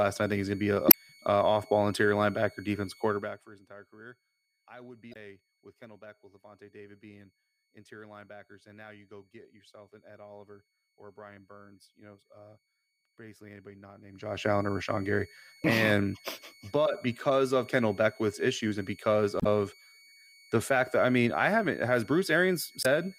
class, and I think he's going to be a, a uh, off-ball interior linebacker, defense quarterback for his entire career. I would be okay with Kendall Beckwith, Lavonte David being interior linebackers, and now you go get yourself an Ed Oliver or Brian Burns, you know, uh, basically anybody not named Josh Allen or Rashan Gary. And but because of Kendall Beckwith's issues and because of the fact that I mean, I haven't has Bruce Arians said